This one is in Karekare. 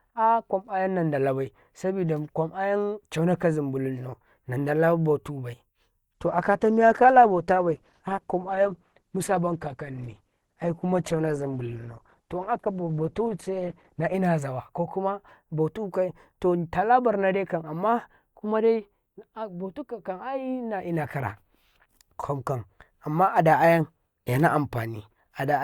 ah ƙwam ayan nandala bai sabi da ayan cauna kazim bilinau nan dala bau tubai to akata miya kala bau tabai ta ayan musaban kannicikuma cauna zimbi linnau tu in aka bau tusukaye na ina zawa kokuma bautu kaye alabarnade kam to amma kumadai ai bautu kakan ai namaka ra ƙwam ƙwam amma ada ayan ƙena am fani ada